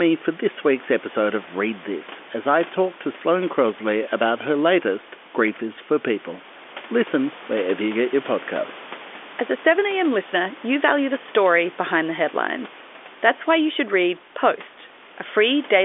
me for this week's episode of Read This as I talk to Sloane Crosley about her latest, Grief is for People. Listen wherever you get your podcasts. As a 7am listener, you value the story behind the headlines. That's why you should read Post, a free daily